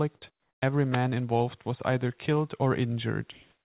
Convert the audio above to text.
every man involved was either killed or injured.